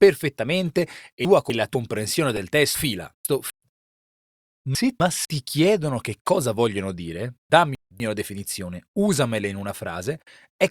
perfettamente e la tua comprensione del testo fila. Ma se ti chiedono che cosa vogliono dire, dammi una definizione, usamele in una frase,